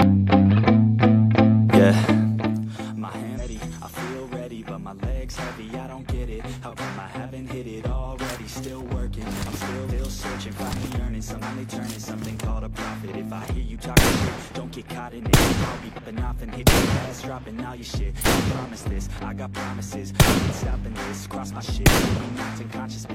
I feel ready, but my leg's heavy I don't get it, how come I haven't hit it already Still working, I'm still still searching, finally earning something Finally turning something called a profit If I hear you talking shit, don't get caught in it I'll be popping off and hit your ass Dropping all your shit, I promise this I got promises, I ain't stopping this Cross my shit, be knocked unconscious,